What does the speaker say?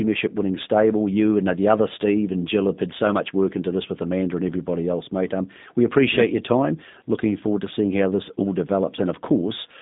premiership winning stable. You and the other Steve and Jill have put so much work into this with Amanda and everybody else, mate. Um, we appreciate your time. Looking forward to seeing how this all develops and, of course,